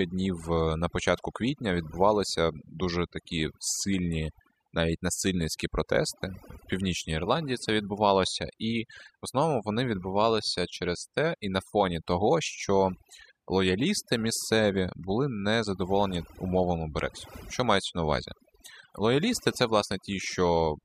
днів е, на початку квітня відбувалися дуже такі сильні навіть насильницькі протести в північній Ірландії. Це відбувалося, і в основному вони відбувалися через те, і на фоні того, що лоялісти місцеві були незадоволені умовами Брекситу. Що мається на увазі? Лоялісти це власне ті, що